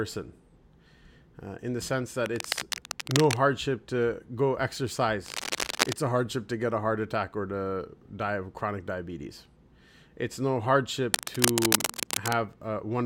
person, uh, in the sense that it's no hardship to go exercise. It's a hardship to get a heart attack or to die of chronic diabetes. It's no hardship to have a